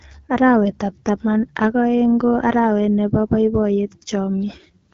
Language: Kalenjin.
Arawetab taman ak oeng ko arawe ne bo boiboye chomye.